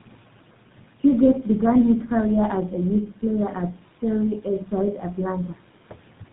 Hughes began his career as a youth player at Serie A side Atalanta.